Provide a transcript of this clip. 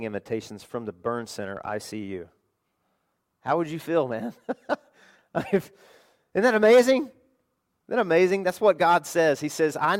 invitations from the burn center ICU. How would you feel, man? Isn't that amazing? Isn't that amazing? That's what God says. He says, I